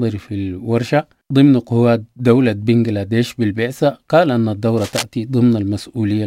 في الورشة ضمن قوات دولة بنغلاديش بالبعثة قال أن الدورة تأتي ضمن المسؤولية